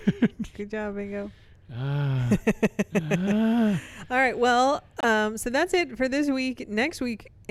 Good job, Bingo. Ah. Ah. All right. Well, um, so that's it for this week. Next week